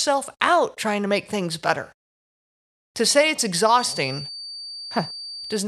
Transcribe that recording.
yourself out trying to make things better. To say it's exhausting huh, does